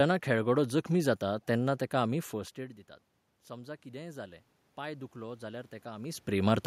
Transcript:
खेळगडो जखमी जाता तेन्ना तेका आमी फस्ट एड दितात, समजा कितेंय जालें, पांय दुखलो जाल्यार तेका आमी स्प्रे मारतात